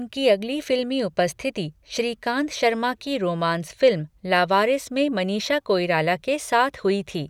उनकी अगली फिल्मी उपस्थिति श्रीकांत शर्मा की रोमांस फिल्म लावारिस में मनीषा कोइराला के साथ हुई थी।